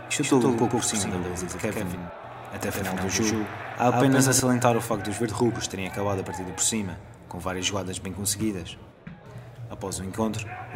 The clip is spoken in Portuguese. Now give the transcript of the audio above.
e chutou um pouco por cima da baliza de Kevin. Até a final do jogo, Há apenas a salientar o facto dos verde-rubros terem acabado a partida por cima, com várias jogadas bem conseguidas. Após o encontro,